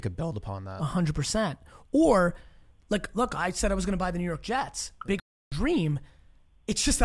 could build upon that. hundred percent. Or like look, I said I was gonna buy the New York Jets. Big dream. It's just that